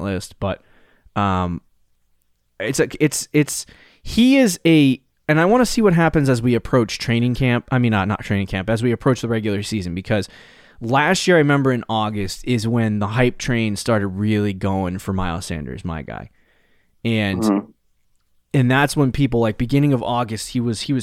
list, but um, it's a, it's it's he is a and I want to see what happens as we approach training camp. I mean, not not training camp as we approach the regular season because last year I remember in August is when the hype train started really going for Miles Sanders, my guy, and. Mm-hmm and that's when people like beginning of August he was he was